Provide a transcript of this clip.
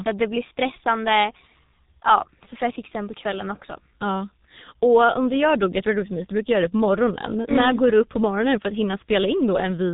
Så att det blir stressande. Ja, så får jag fixa den på kvällen också. Ja. Och om du gör då Get Ready With Me, du brukar göra det på morgonen. Mm. När går du upp på morgonen för att hinna spela in då en